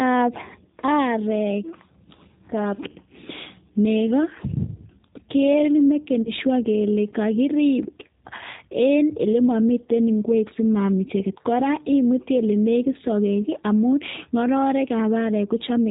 arek ab nego, kee meken sure kele kogirib en ele momiten ingwek asima-am icheget. Kora imuti ele negit sogek ii amun ng'ororekab arek kochome